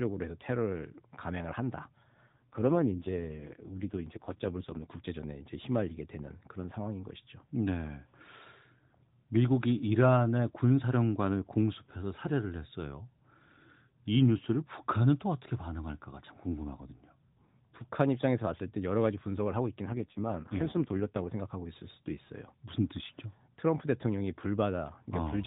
표적으로 해서 테러를 감행을 한다. 그러면 이제 우리도 이제 걷잡을 수 없는 국제전에 이제 휘말리게 되는 그런 상황인 것이죠. 네. 미국이 이란의 군사령관을 공습해서 살해를 했어요. 이 뉴스를 북한은 또 어떻게 반응할까가 참 궁금하거든요. 북한 입장에서 봤을 때 여러 가지 분석을 하고 있긴 하겠지만 예. 한숨 돌렸다고 생각하고 있을 수도 있어요. 무슨 뜻이죠? 트럼프 대통령이 불바다 그러니까 어. 아.